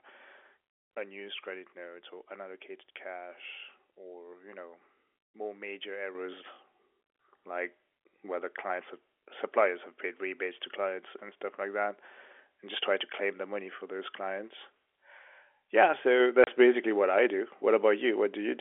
unused credit notes or unallocated cash or, you know, more major errors like whether clients have suppliers have paid rebates to clients and stuff like that and just try to claim the money for those clients. Yeah, so that's basically what I do. What about you? What do you